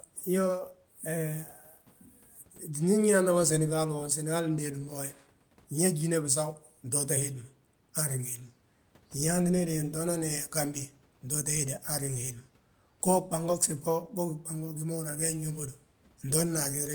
Iyoo, ndi nyaana mo Senegal wo, Senegal ndéelim bo we. Biñaŋ Jíne bisaw, ntoote hemma, han nriŋi hemma. Nyaantina héde ntoonan Gambi, ntoote héde han nriŋ. Go gbango gsib go, go gí gbango gima húri yaa ge nyóbodu, ntoona a gí nriŋ